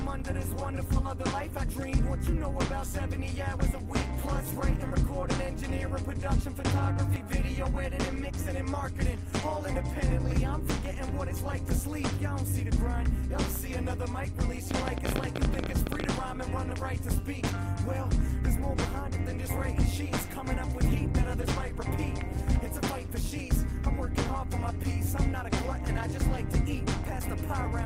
this wonderful other life I dreamed. What you know about 70 hours a week, plus writing, recording, engineering, production, photography, video editing, mixing, and marketing. All independently, I'm forgetting what it's like to sleep. Y'all don't see the grind, y'all see another mic release. You like it's like you think it's free to rhyme and run the right to speak. Well, there's more behind it than just writing sheets. Coming up with heat that others might repeat. It's a fight for sheets. I'm working hard for my peace. I'm not a glutton, I just like to eat. Pass the pie around